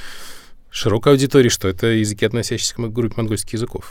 широкой аудитории, что это языки, относящиеся к группе монгольских языков.